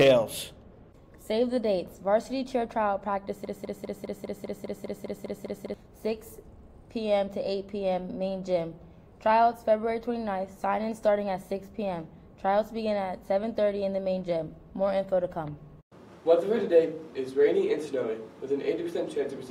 details. Save the dates. Varsity cheer trial practices 6 p.m. to 8 p.m. main gym. Tryouts February 29th, sign in starting at 6 p.m. Tryouts begin at 7:30 in the main gym. More info to come. Weather for today is rainy and snowy with an 80% chance of